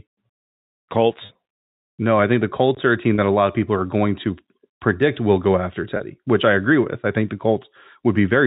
Colts. No, I think the Colts are a team that a lot of people are going to predict will go after Teddy, which I agree with. I think the Colts would be very